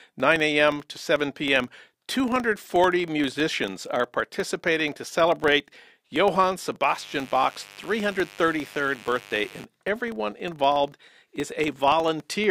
9 a.m. to 7 p.m. 240 musicians are participating to celebrate Johann Sebastian Bach's 333rd birthday, and everyone involved is a volunteer.